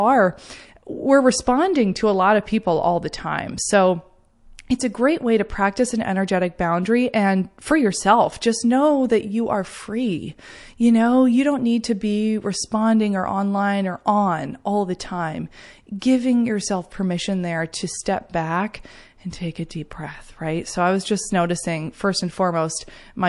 are, we're responding to a lot of people all the time. So, it's a great way to practice an energetic boundary and for yourself just know that you are free you know you don't need to be responding or online or on all the time giving yourself permission there to step back and take a deep breath right so i was just noticing first and foremost my